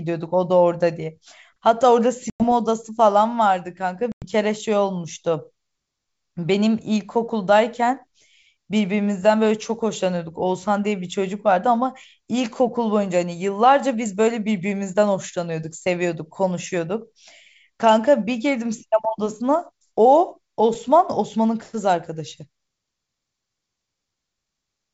gidiyorduk. O da orada diye. Hatta orada sinema odası falan vardı kanka. kere şey olmuştu. Benim ilkokuldayken birbirimizden böyle çok hoşlanıyorduk. Oğuzhan diye bir çocuk vardı ama ilkokul boyunca hani yıllarca biz böyle birbirimizden hoşlanıyorduk, seviyorduk, konuşuyorduk. Kanka bir girdim sinema odasına. O Osman, Osman'ın kız arkadaşı.